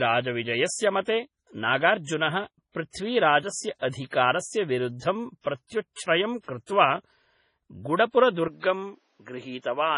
पृथ्वीराजविजयस्य मते, नागार्जुनः पृथ्वीराजस्य अधिकारस्य विरुद्धं प्रत्युच्छ्रयं कृत्वा, गुडपुरदुर्गं गृहीतवान्।